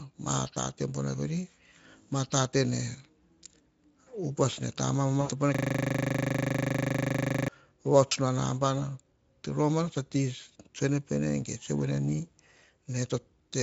Ma tate buar veri, ma te upas nee tama mamatopo ane, vavahots nu a nabana, romana, tsa ti tsoe ene pene ge, tsoe voai neeni, ene to te